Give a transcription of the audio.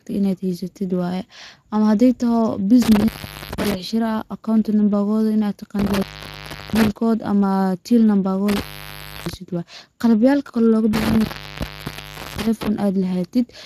inaa haysatit weye ama hatii tahay ChatGPT said:bussiness bicshiro ah accounting numbarkoda ama paybillkoda ama till numberkoda aad waye khalab yalka kale lahatit